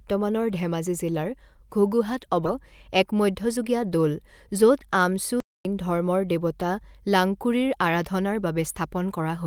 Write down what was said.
বৰ্তমানৰ ধেমাজি জিলাৰ ঘুগুহাত এক মধ্যযুগীয় দৌল যত আম চ্যু চীন ধৰ্মৰ দেৱতা লাংকুৰিৰ আৰাধনাৰ বাবে স্থাপন কৰা